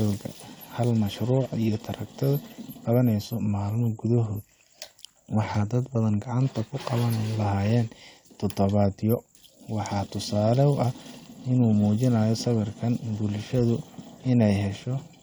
xoog. Hal mashruuc oo tractor du qabaneeso maalmo gudahood, waxa dad badan gacanta ku qaban lahaayeen toddobaadyo. Waa tusaale cad oo muujinaya in haddii bulshadu inay hesho